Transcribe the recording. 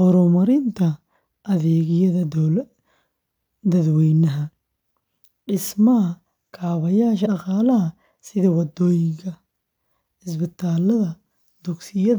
horumarinta adeegyada dadweynaha, dhismaha kaabayaasha dhaqaalaha sida waddooyinka, isbitaallada, dugsiyada,